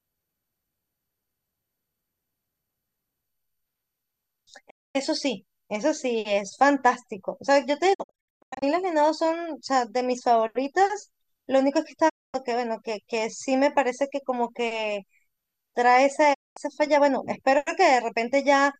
eso sí, eso sí, es fantástico. O sea, yo te digo, para mí las venados son, o sea, de mis favoritas. Lo único es que estaba que, bueno, que, que sí me parece que como que trae esa, esa falla. Bueno, espero que de repente ya